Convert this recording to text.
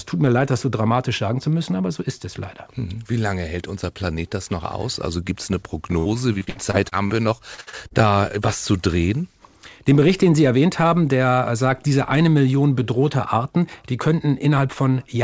tut mir leid, das so dramatisch sagen zu müssen, aber so ist es leider. Hm. Wie lange hält unser Planet das noch aus? Also gibt es eine Prognose? Wie viel Zeit haben wir noch, da was zu drehen? Den Bericht, den Sie erwähnt haben, der sagt, diese eine Million bedrohter Arten, die könnten innerhalb von